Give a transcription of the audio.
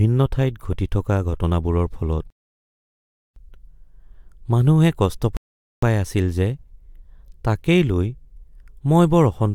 বিভিন্ন ঠাইত ঘটি থকা ঘটনাবোৰৰ ফলত মানুহে কষ্ট পাই আছিল যে তাকেই লৈ মই বৰ